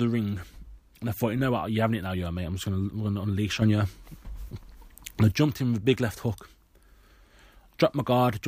the ring, and I thought, you know what, you haven't it now, you know, mate. I'm just gonna, gonna unleash on you. And I jumped him with a big left hook, dropped my guard,